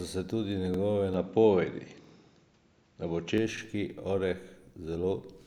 so se tudi njegove napovedi, da bo češki oreh zelo